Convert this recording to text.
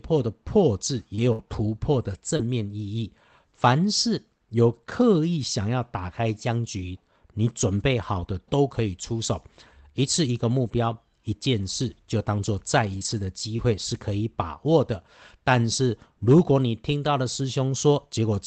破的破字也有突破的正面意义。凡是有刻意想要打开僵局，你准备好的都可以出手，一次一个目标，一件事就当做再一次的机会是可以把握的。但是如果你听到了师兄说，结果